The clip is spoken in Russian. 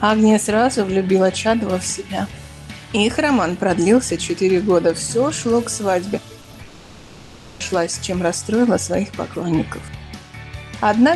Агния сразу влюбила Чадова в себя. Их роман продлился 4 года, все шло к свадьбе, разошлась, чем расстроила своих поклонников. Однако